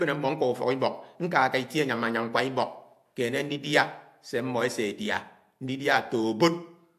ámó ñká ufọk- ibọk, ñkáká itie enyama ñkwa ibọk kéné ndidia sé amó esédiá ndidiá afo abód